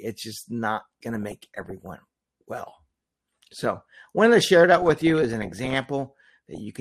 It's just not going to make everyone well. So, wanted to share that with you as an example that you